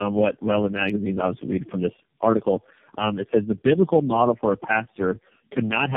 um, what relevant magazines I was reading from this article. Um, it says the biblical model for a pastor could not have